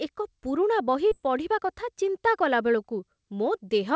ଏକ ପୁରୁଣା ବହି ପଢ଼ିବା କଥା ଚିନ୍ତା କଲାବେଳକୁ ମୋ ଦେହ